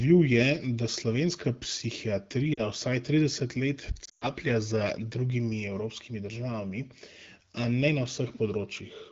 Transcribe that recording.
je, da slovenska psihiatrija vsaj trideset let caplja za drugimi evropskimi državami, a ne na vseh področjih.